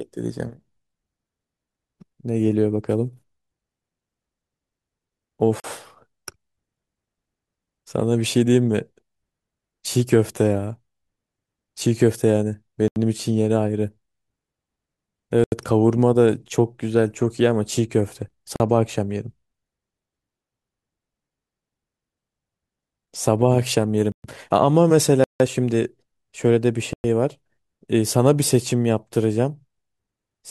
getireceğim. Ne geliyor bakalım. Of. Sana bir şey diyeyim mi? Çiğ köfte ya. Çiğ köfte yani. Benim için yeri ayrı. Evet kavurma da çok güzel, çok iyi ama çiğ köfte. Sabah akşam yerim. Sabah akşam yerim. A- Ama mesela şimdi şöyle de bir şey var. Ee, sana bir seçim yaptıracağım.